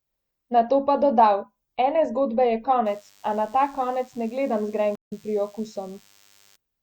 Nato pa dodal: 'Ene zgodbe je konec, a na ta konec ne gledam z grenkim priokusom.